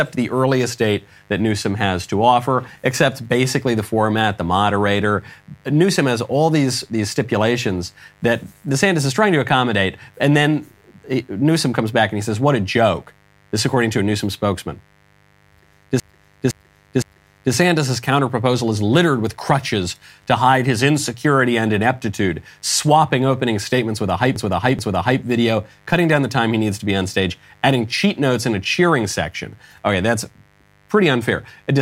the earliest date that Newsom has to offer, except basically the format, the moderator. Newsom has all these, these stipulations that DeSantis is trying to accommodate. And then uh, Newsom comes back and he says, what a joke. This, according to a Newsom spokesman. DeSantis' counterproposal is littered with crutches to hide his insecurity and ineptitude, swapping opening statements with a hype video, cutting down the time he needs to be on stage, adding cheat notes in a cheering section. Okay, that's pretty unfair.